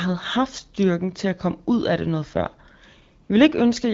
havde haft styrken til at komme ud af det noget før. Jeg ville ikke ønske, at jeg